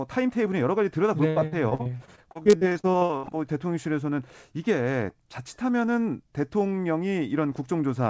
타임테이블이 여러 가지 들여다볼 것 네, 같아요. 네. 거기에 대해서 뭐 대통령실에서는 이게 자칫하면은 대통령이 이런 국정조사